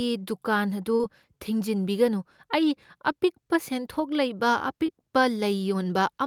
ꯗꯨꯀꯥꯟ ꯑꯗꯨ ꯊꯤꯡꯖꯤꯟꯕꯤꯒꯅꯨ꯫ ꯑꯩ ꯑꯄꯤꯛꯄ ꯁꯦꯟꯊꯣꯛ ꯂꯩꯕ ꯑꯄꯤꯛꯄ ꯂꯩ ꯌꯣꯟꯕ